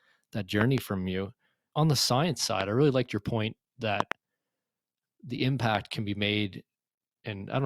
that journey from you. On the science side, I really liked your point that the impact can be made, and I don't